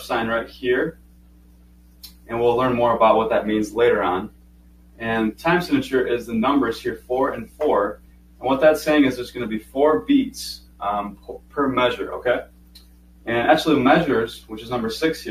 sign right here, and we'll learn more about what that means later on. And time signature is the numbers here, four and four, and what that's saying is there's going to be four beats um, per measure. Okay, and actually measures, which is number six